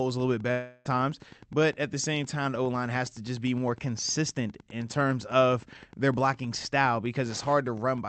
holes a little bit better times, but at the same time, the O line has to just be more consistent in terms of their blocking style because it's hard to run